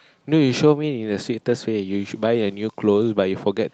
no you show me the safest way you should buy a new clothes but you forget